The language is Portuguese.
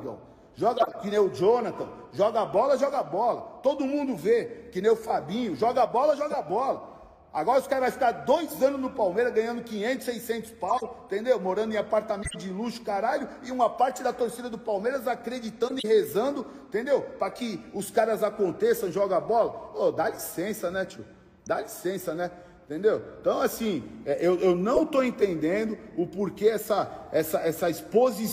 amigão. Joga que nem o Jonathan, joga bola, joga bola. Todo mundo vê, que nem o Fabinho, joga bola, joga bola. Agora os caras vão ficar dois anos no Palmeiras ganhando 500, 600 pau, entendeu? Morando em apartamento de luxo, caralho, e uma parte da torcida do Palmeiras acreditando e rezando, entendeu? Para que os caras aconteçam, joga bola. Ô, oh, dá licença, né, tio? Dá licença, né? Entendeu? Então, assim, é, eu, eu não estou entendendo o porquê essa, essa, essa